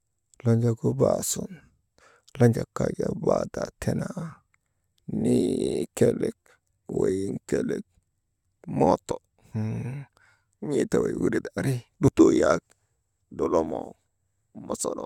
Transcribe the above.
lanja gu baa sun, lanjak kaa jaa baa daa tenaa mii kelek weyin kelek mooto hun n̰eeta weyiŋ wiret ari, lutoo yak lolomoo, mosoloo,